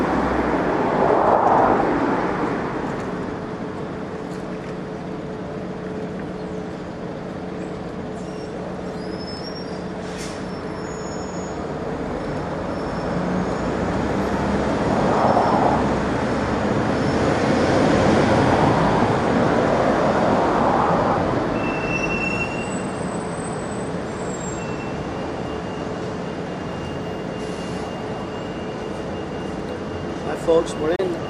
folks, we're in